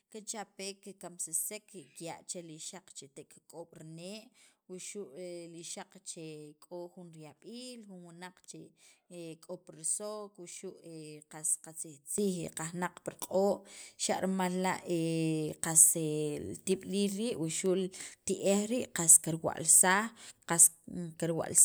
kichapek, kikamsisek, kiya' che li ixaq che te' kik'ob' rinee' wuxu' li ixaq che k'o jun riyab'iil jun wunaq che k'o pirisook' wuxu' qas qatzijtzij qajnaq pi riq'o', xa' rimal la' qas li tib'iliil rii' wuxu' li ti'ej rii' qas kirwa'lsaj, qas kirwalsaj